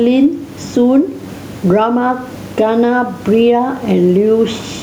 Rosaline Soon Rama Kannabiran and Liu Si